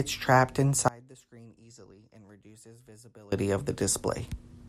trapped inside visibility of the display.